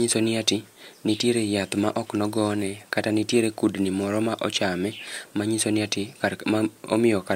Manyiso ni ati nitiere yath ma ok nogone, kata nitiere kudni moro ma ochame, manyiso ni ati kar ma momiyokar